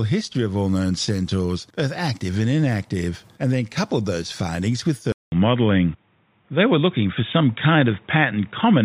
history of all known centaurs, both active and inactive, and then coupled those findings with thermal modelling. They were looking for some kind of pattern common